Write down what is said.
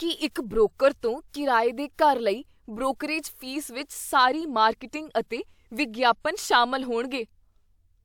ਕੀ ਇੱਕ ਬ੍ਰੋਕਰ ਤੋਂ ਕਿਰਾਏ ਦੇ ਘਰ ਲਈ ਬ੍ਰੋਕਰੇਜ ਫ਼ੀਸ ਵਿੱਚ ਸਾਰੀ ਮਾਰਕੀਟਿੰਗ ਅਤੇ ਵਿਗਿਆਪਨ ਸ਼ਾਮਲ ਹੋਣਗੇ।